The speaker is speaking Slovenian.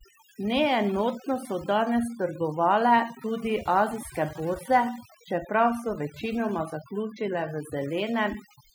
Neenotno so danes trgovale tudi azijske borze, čeprav so večinoma zaključile v zelenem.